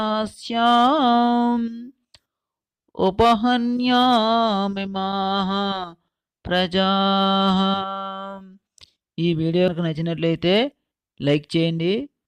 ఉపహన్యామిమాహ ప్రజా ఈ వీడియో కనుక నచ్చినట్లయితే లైక్ చేయండి